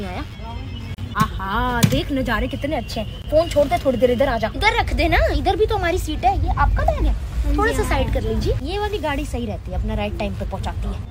आया हाँ देख नजारे कितने अच्छे हैं फोन छोड़ दे थोड़ी देर इधर आ जा इधर रख देना इधर भी तो हमारी सीट है ये आपका बैग है साइड कर लीजिए ये वाली गाड़ी सही रहती है अपना राइट टाइम पे पहुँचाती है